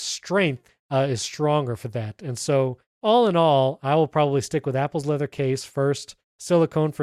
strength uh, is stronger for that. And so all in all, I will probably stick with Apple's leather case first, silicone for